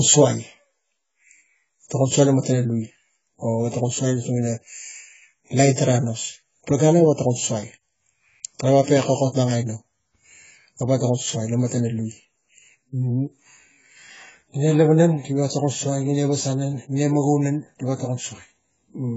suai, ga tokon suai lo matana liu, tokon suai lo lain tarak anos. Pal gan ang, kara veko kokot malang aino, ga veko tokan suai lo matana liu. Ri e leve nan riga veko tokon suai, ri e vasanang riga veko tokon suai, ri emogounang riga veko tokon suai.